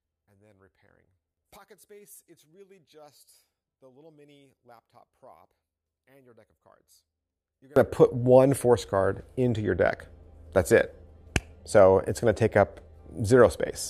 and then repairing. Pocket space, it's really just the little mini laptop prop and your deck of cards. You're gonna put one force card into your deck. That's it. So it's gonna take up zero space,